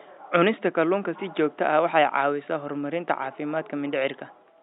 Cunista kalluunka si joogto ah waxay caawisaa horumarinta caafimaadka mindhicirka.